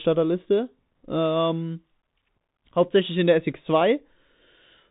Starterliste. Ähm, hauptsächlich in der SX2.